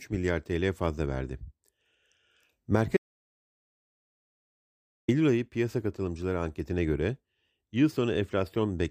milyar TL fazla verdi. Merkez Eylül ayı piyasa katılımcıları anketine göre yıl sonu enflasyon